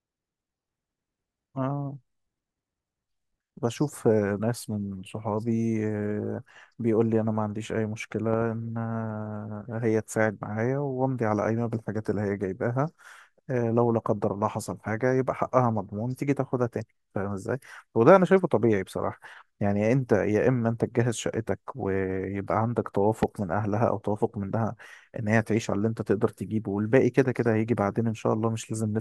آه بشوف آه ناس من صحابي آه بيقول لي أنا ما عنديش أي مشكلة إن آه هي تساعد معايا وأمضي على قايمة بالحاجات اللي هي جايباها آه، لو لا قدر الله حصل حاجة يبقى حقها مضمون تيجي تاخدها تاني فاهم ازاي؟ وده أنا شايفه طبيعي بصراحة يعني أنت يا إما أنت تجهز شقتك ويبقى عندك توافق من أهلها أو توافق منها إن هي تعيش على اللي أنت تقدر تجيبه والباقي كده كده هيجي بعدين إن شاء الله مش لازم